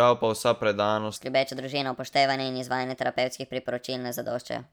Žal pa vsa predanost, ljubeča družina, upoštevanje in izvajanje terapevtskih priporočil ne zadoščajo.